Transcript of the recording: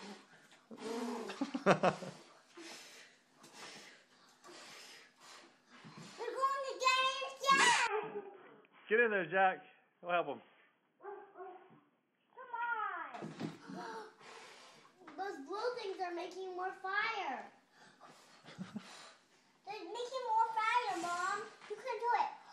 blowing. Go, Kate. Go. Get in there, Jack. Go help him. Come on. Those blue things are making more fire. They're making more fire, Mom. You can do